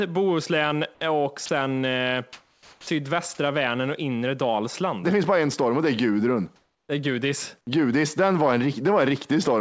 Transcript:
Bohuslän och sen eh, sydvästra Vänern och inre Dalsland. Det finns bara en storm och det är Gudrun. Det är Gudis. Gudis, den var en, det var en riktig storm